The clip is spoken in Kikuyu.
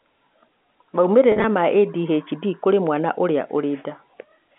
maumĩrĩra ma ADHD kũrĩ mwana ũrĩa ũrĩ nda